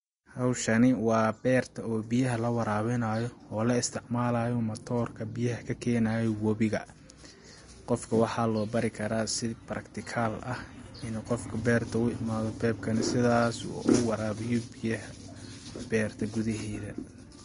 Hawshani waa beerta oo biyaha la waraabinaayo oo la isticmalaayo matoorka biyaha kakeenayo wobiga qofka waxaa loo bari karaa si practical ah inuu qofka u imaado beerta pipe ka nah sidaas uu u waraabiyo biyaha beerta gudaheeda.